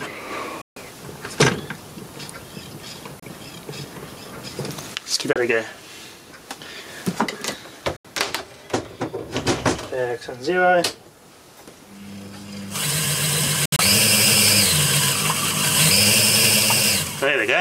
Let's give that a go. X and zero. There we go.